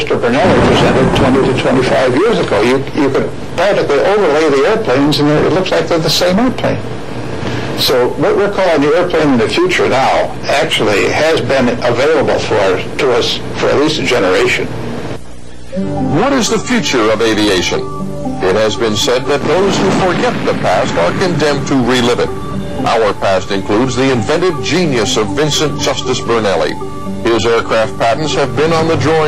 Mr. Burnelli presented 20 to 25 years ago. You, you could practically overlay the airplanes and it looks like they're the same airplane. So what we're calling the airplane in the future now actually has been available for to us for at least a generation. What is the future of aviation? It has been said that those who forget the past are condemned to relive it. Our past includes the inventive genius of Vincent Justus Burnelli. His aircraft patents have been on the drawing